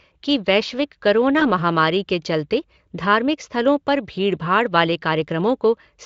कि वैश्विक कोरोना महामारी के चलते धार्मिक स्थलों पर भीड़ भाड़ वाले कार्यक्रमों को